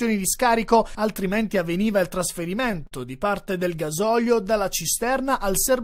di scarico, altrimenti avveniva il trasferimento di parte del gasolio dalla cisterna al